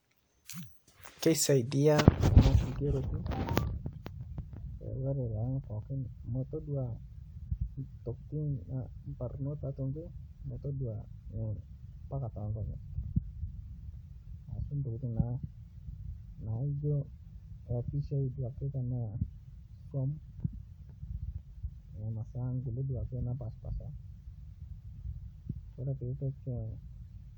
kisaidia tonkulie tokitin neaku ore pokki nataduo mbaka tonkera ashu ntokitin naijo tepisha ake etaduaki napashipasha kulie